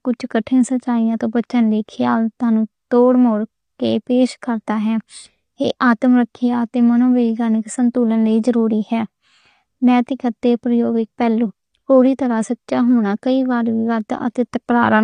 کچھ مشکلیں سچائی توں بچن لئی خیال تہاڈے توں مُڑ مُڑ کے پیش کردا ہے۔ اے آتم رکھیا تے منو ویگیانک سنتولن لئی ضروری ہے۔ نہیں تیقِی رہئو پہیلو۔ کوئی طرح سچا ہوندا کئی وار وِچار دہانت پھیرا لیاوندا۔